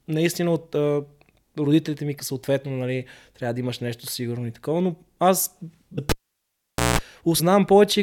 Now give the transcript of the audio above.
Наистина от родителите ми съответно, нали, трябва да имаш нещо сигурно и такова, но аз започнах осъзнавам повече